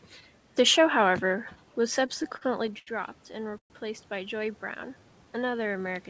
The show, however, was subsequently dropped and replaced by Joy Browne, another American